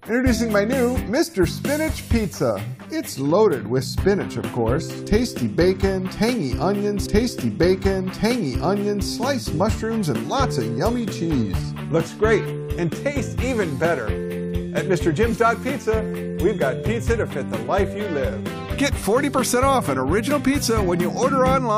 Introducing my new Mr. Spinach Pizza. It's loaded with spinach, of course, tasty bacon, tangy onions, sliced mushrooms, and lots of yummy cheese. Looks great and tastes even better. At Mr. Jim's dot Pizza, we've got pizza to fit the life you live. Get 40% off an original pizza when you order online